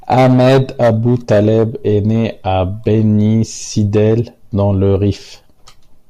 Ahmed Aboutaleb est né à Beni Sidel dans le Rif.